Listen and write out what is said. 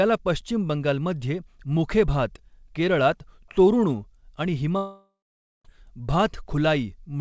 याला पश्चिम बंगालमध्ये मुखेभात, केरळात चोरूणू आणि हिमाचल भाथ खुलाई